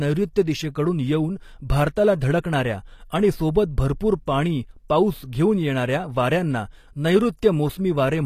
नैर्ऋत्य दिशेकडून येऊन भारताला धडकणाऱ्या आणि सोबत भरपूर पाणी पाऊस घेऊन येणाऱ्या वाऱ्यांना नैर्ऋत्य मोसमी वारे